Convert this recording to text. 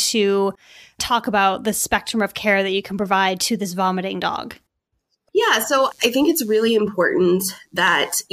to talk about the spectrum of care that you can provide to this vomiting dog? Yeah, so I think it's really important that,